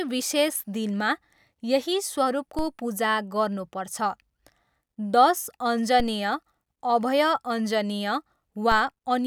विशेष दिनमा यही स्वरूपको पूजा गर्नुपर्छ, दस अञ्जनेय, अभय अञ्जनेय वा